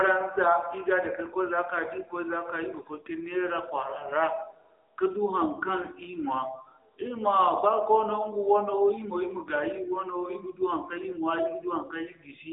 waranza, ir ga dake ka koy za ka da ir koy za ka ir ga koy ka neera kwaara ra ka du haŋkaŋ ir ɲwa. Ir ma baro kawo no ɲga wano ir mo ir ma gayi ir wano ir ga du haŋkaŋ ɲwa ir ga du haŋkaŋ ir gisi.